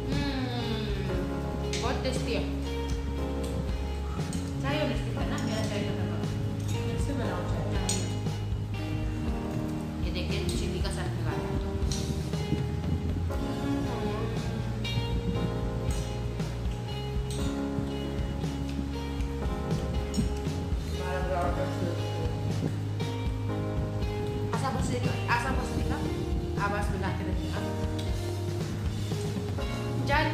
Mmm, what tasty.